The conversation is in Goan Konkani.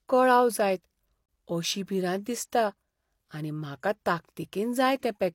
कळाव जायत अशी भिरांत दिसता आनी म्हाका ताकतीकेन जाय तें